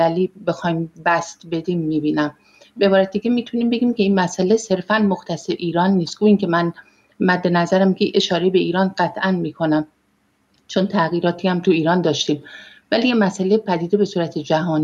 بخوایم بست بدیم میبینم به عبارت دیگه میتونیم بگیم که این مسئله صرفا مختص ایران نیست گویا که من مد نظرم که اشاره به ایران قطعا میکنم چون تغییراتی هم تو ایران داشتیم ولی یه مسئله پدیده به صورت جهانیه